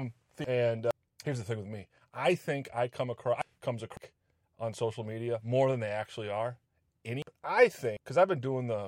And here's the thing with me I think I come across, I comes across dick on social media more than they actually are anyway. But I think, because I've been doing the,